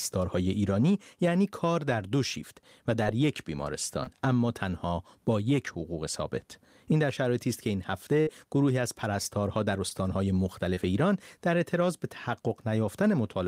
پرستارهای ایرانی یعنی کار در دو شیفت و در یک بیمارستان اما تنها با یک حقوق ثابت این در شرایطی است که این هفته گروهی از پرستارها در استانهای مختلف ایران در اعتراض به تحقق نیافتن مطالبات